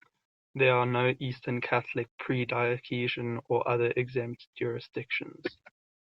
There are no Eastern Catholic, pre-diocesan or other exempt jurisdictions.